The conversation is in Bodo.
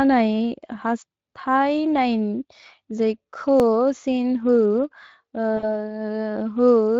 हस्त्इन्इन् जिक् सिन्ह् स्त्त्